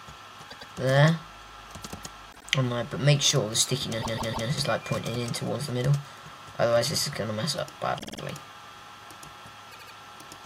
There. And like, but make sure the stickiness is like pointing in towards the middle. Otherwise this is going to mess up badly.